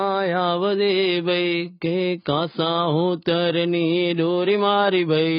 میں لاگل ہتا ہوں الگ ہتو تو ایئاں ناں کے کام ری پریشانی نتھی موں نیں پریشانی ہتی چمکہ ماں رے گھر میں کائیں نتھو مال بدہو وکی لاشو، پنڑ تو ئی ماں ناں مریشانی ماں ری ختم نتھی تھیتی، مستری نیں میں کیدہو کہ ہوں تاں رے کن ہالیش بلوچستان، ہوں ضد کرےزوری ایئں زاتو رہیو کام میں، کام میں گیو ایئں تھے میشنوں کھولیوں، میشنوں ٹھاویوں، میشنوں تقریبن بئے